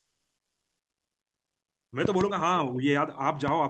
मैं तो बोलूंगा हाँ ये याद आप जाओ आप